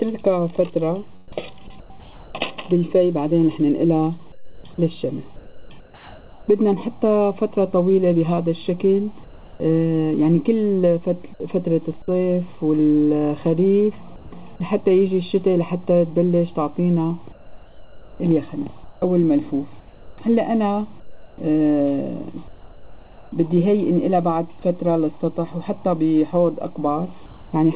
بنتركها فترة بالفي بعدين رح ننقلها للشمس بدنا نحطها فترة طويلة بهذا الشكل آه، يعني كل فترة الصيف والخريف لحتى يجي الشتاء لحتى تبلش تعطينا اليخنة أو الملفوف هلا أنا آه، بدي هي انقلها بعد فترة للسطح وحطها بحوض أكبر يعني